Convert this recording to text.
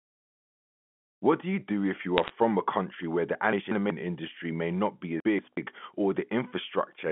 What do you do if you are from a country where the animation industry may not be as big or the infrastructure